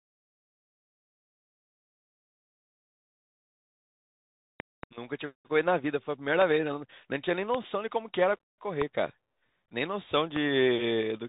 Nunca tinha corrido na vida, foi a primeira vez, né? Não, não tinha nem noção de como que era correr, cara. Nem noção de do